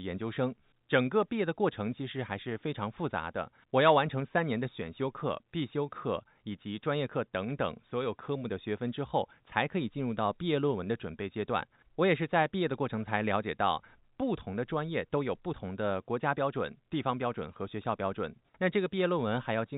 研究生。整个毕业的过程其实还是非常复杂的。我要完成三年的选修课、必修课以及专业课等等所有科目的学分之后，才可以进入到毕业论文的准备阶段。我也是在毕业的过程才了解到，不同的专业都有不同的国家标准、地方标准和学校标准。那这个毕业论文还要经